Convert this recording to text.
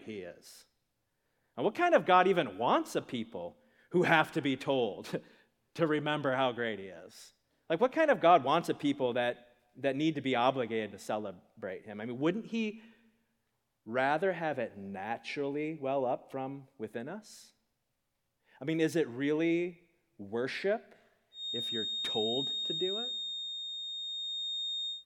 he is? And what kind of God even wants a people who have to be told to remember how great he is? Like, what kind of God wants a people that, that need to be obligated to celebrate him? I mean, wouldn't he rather have it naturally well up from within us? I mean, is it really worship if you're told to do it?